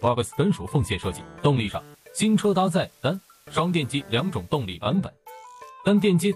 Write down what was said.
Bugus 专属奉献设计。动力上，新车搭载单双电机两种动力版本，单电机